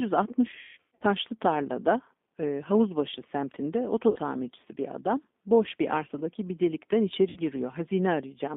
1963'te Taşlı Tarla'da e, Havuzbaşı semtinde oto tamircisi bir adam boş bir arsadaki bir delikten içeri giriyor hazine arayacağım